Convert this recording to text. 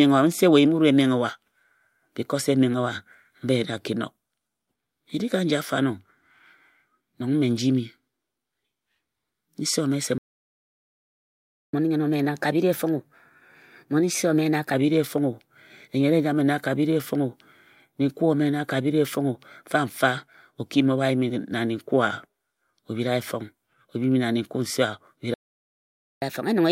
menghe. Nse we yim we e menghe wa bicos e menghe wa mba oyere a ki nob. Erik aji nong me n jimi nse ome se mmon i nnyen ome naa ka bhiri ye fong o. Mmon i nee ome naa o ka bhiri ye fong o. Enyere cjame nna ka bhiri ye fong o. Nnenkue ome nna ka bhiri ye fong o. Famfa o ki yijmi kna nne nkue owe o bhiriaye fong. O yimi na nnenkue mse owa o bhir ye fong. Yen nong